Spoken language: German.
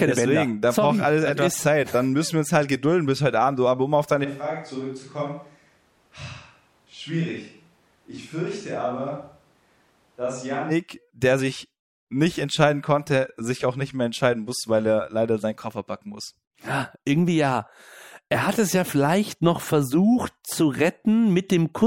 keine deswegen, Bänder. Deswegen, da Sorry. braucht alles etwas Zeit. Dann müssen wir uns halt gedulden bis heute Abend. Aber um auf deine Frage zurückzukommen, schwierig. Ich fürchte aber, dass Yannick, der sich nicht entscheiden konnte, sich auch nicht mehr entscheiden muss, weil er leider seinen Koffer packen muss. Ja, irgendwie ja. Er hat es ja vielleicht noch versucht zu retten mit dem